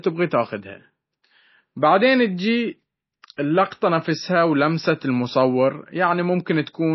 بعدين اتجي اللقطة نفسها ولمسة المصور يعني, ممكن تكون